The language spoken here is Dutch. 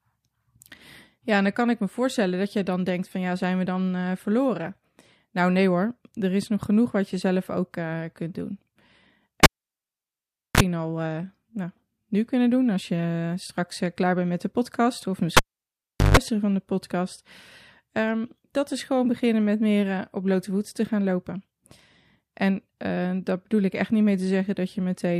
Ja, en dan kan ik me voorstellen dat je dan denkt van ja, zijn we dan verloren? Nou nee hoor, er is nog genoeg wat je zelf ook kunt doen. En misschien al nu kunnen doen. Als je straks eh, klaar bent met de podcast, of misschien luisteren van de podcast. Ehm, dat is gewoon beginnen met meer eh, op blote voeten te gaan lopen. En uh, dat bedoel ik echt niet mee te zeggen dat je meteen